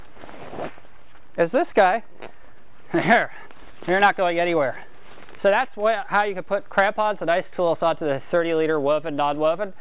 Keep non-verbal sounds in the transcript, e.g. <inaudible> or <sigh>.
as this guy <laughs> here you're not going anywhere so that's what, how you can put crampons and ice tools onto the 30 liter woven, non-woven,